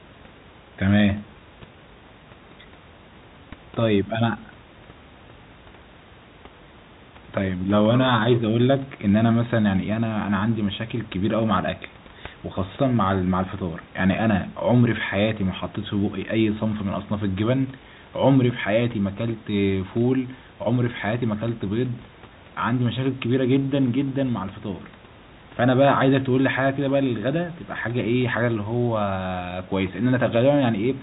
تمام طيب انا طيب لو انا عايز اقول لك ان انا مثلا يعني إيه، انا انا عندي مشاكل كبيره قوي مع الاكل وخاصه مع ال- مع الفطار يعني انا عمري في حياتي ما حطيت في بقي اي صنف من اصناف الجبن عمري في حياتي ما اكلت فول عمري في حياتي ما اكلت بيض عندي مشاكل كبيره جدا جدا مع الفطار فانا بقى عايزك تقول لي حاجه كده بقى للغدا تبقى حاجه ايه حاجه اللي هو كويسه ان انا غالبا يعني ايه